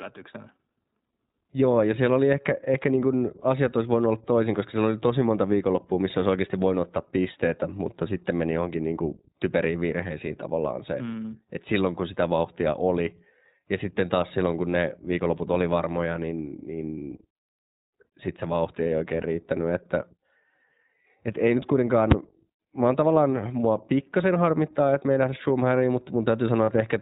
yllätyksenä. Joo, ja siellä oli ehkä, ehkä niin kuin asiat olisi voinut olla toisin, koska siellä oli tosi monta viikonloppua, missä olisi oikeasti voinut ottaa pisteitä, mutta sitten meni johonkin niin kuin typeriin virheisiin tavallaan se, mm. että silloin kun sitä vauhtia oli, ja sitten taas silloin kun ne viikonloput oli varmoja, niin, niin sitten se vauhti ei oikein riittänyt, että et ei nyt kuitenkaan, mä oon tavallaan, mua pikkasen harmittaa, että me ei nähdä mutta mun täytyy sanoa, että ehkä